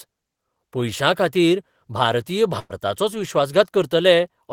पयशांखातीर भारतीय भारताचोच विश्वासघात करतले